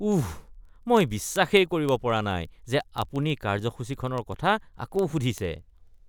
উঃ, মই বিশ্বাসেই কৰিব পৰা নাই যে আপুনি কাৰ্যসূচীখনৰ কথা আকৌ সুধিছে!